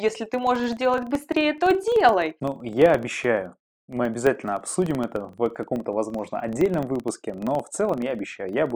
если ты можешь делать быстрее, то делай. Ну, я обещаю. Мы обязательно обсудим это в каком-то, возможно, отдельном выпуске, но в целом я обещаю, я